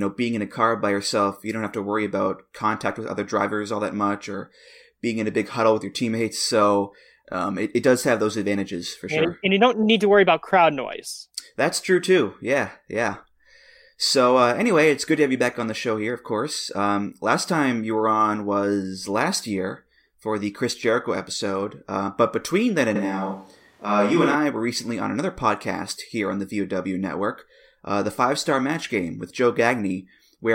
know, being in a car by yourself, you don't have to worry about contact with other drivers all that much or being in a big huddle with your teammates. So, um, it, it does have those advantages for sure. And, and, you don't need to worry about crowd noise. That's true too. Yeah, yeah. So uh, anyway, it's good to have you back on the show here, of course. Um, last time you were on was last year for the Chris Jericho episode, uh, but between then and now, uh, you and I were recently on another podcast here on the VOW network, uh, the Five Star Match Game with Joe Gagne, where